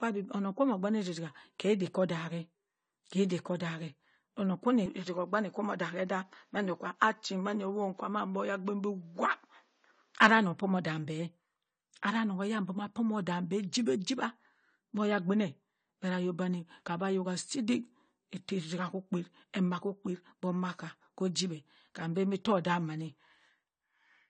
onnon ko no oggani erizizah odaakake kada kodaak-kẹ, onnon komo ezizigg oggani ko no duak ke koda mando ka own kwaam oyabink wa ara onnon komo odambẹ ara annon ke keh komo odam ke odawi aji ma oyadikna but ayok dani ka bi ayok asi bik ke sisika ko pa ke me ko pa omakka kojiwa kam mben bi to odam ma-a.